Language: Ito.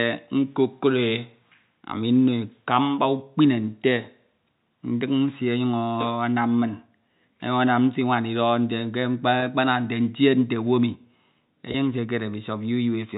nkekud e ami nno e akamba ukpine nte, ndik nsie ọnyuñ anam min, ọnyuñ anam asima ndidọhọ nte ke akpana ntie nte owu emi. Enyin ekere Bishop U. U. Effiong.